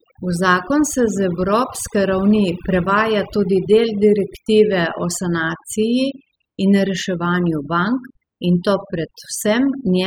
V zakon se z evropske ravni prevaja tudi del direktive o sanaciji in reševanju bank, in to predvsem